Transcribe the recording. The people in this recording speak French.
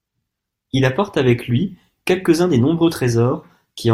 Il apporte avec lui quelques-uns des nombreux trésors qui